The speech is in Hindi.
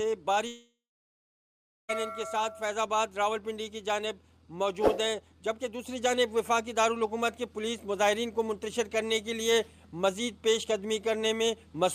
से बारी कैनन के साथ फैज़ाबाद रावलपिंडी की जानब मौजूद है जबकि दूसरी जानब वफाकी दारकूमत की पुलिस मुजाहरीन को मुंतशर करने के लिए मज़ीद पेश कदमी करने में